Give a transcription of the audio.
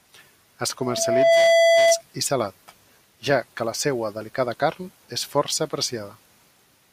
Es comercialitza fresc i salat, ja que la seua delicada carn és força apreciada.